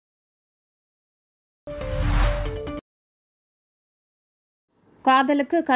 காதலுக்கு